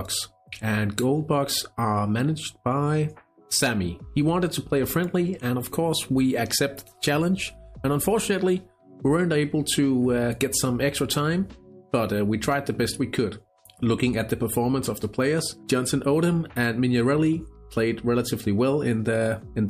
and Goldbox are managed by Sammy. He wanted to play a friendly and of course we accepted the challenge and unfortunately we weren't able to uh, get some extra time but uh, we tried the best we could. Looking at the performance of the players, Johnson Odom and Mignarelli played relatively well in the in